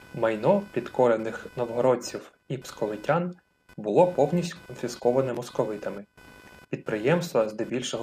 Майно підкорених новгородців і псковитян було повністю конфісковане московитами, підприємства здебільшого